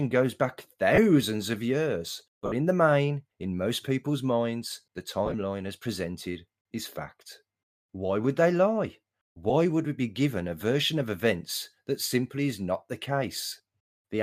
goes back thousands of years. But in the main, in most people's minds, the timeline as presented is fact. Why would they lie? Why would we be given a version of events that simply is not the case? The